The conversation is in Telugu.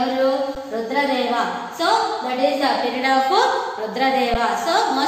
ఎవరు Rudradeva so that is the period of Rudradeva so most